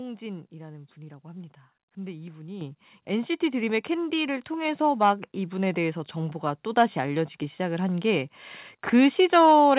장용진이라는 분이라고 합니다. 근데 이분이 NCT 드림의 캔디를 통해서 막 이분에 대해서 정보가 또다시 알려지기 시작을 한 게 그 시절의